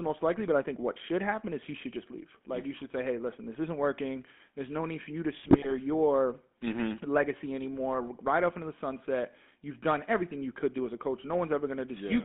the most likely, but I think what should happen is he should just leave. Like mm-hmm. you should say, "Hey, listen, this isn't working. There's no need for you to smear your mm-hmm. legacy anymore. Right off into the sunset. You've done everything you could do as a coach. No one's ever going to dispute yeah.